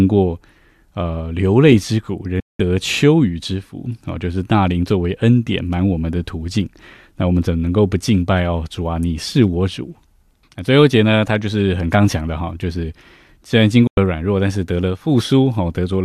过呃流泪之谷，仍得秋雨之福啊，就是大林作为恩典满我们的途径。那我们怎能够不敬拜哦主啊？你是我主。那最后节呢，他就是很刚强的哈，就是虽然经过了软弱，但是得了复苏，哦，得着